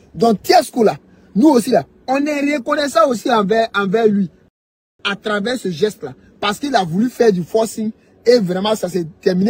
Donc Tiesco là, nous aussi là, on est reconnaissant aussi envers, envers lui à travers ce geste là parce qu'il a voulu faire du forcing et vraiment ça s'est terminé